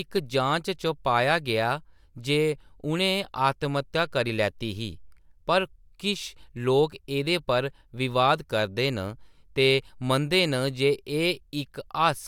इक जांच च पाया गेआ जे उ’नैं आत्महत्या करी लैती ही, पर किश लोक एह्दे पर विवाद करदे न ते मनदे न जे एह् इक हादसा